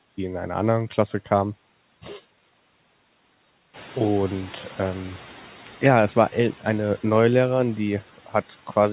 die in einer anderen Klasse kamen. Und ähm, ja, es war eine neue Lehrerin, die hat quasi